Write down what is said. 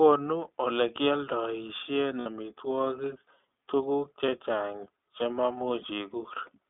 konu olegialdoishen amitwogik tuguk chechang chemuuch iguur